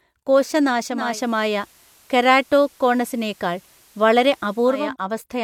കോശനാശമായ കെരാട്ടോകോണസിനേക്കാൾ വളരെ അപൂർവമായ അവസ്ഥയാണിത്.